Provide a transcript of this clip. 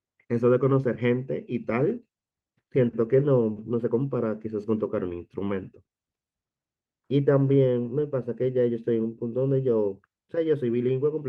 eso de conocer gente y tal, siento que no, no se compara quizás con tocar un instrumento. Y también me pasa que ya yo estoy en un punto donde yo, o sea, yo soy bilingüe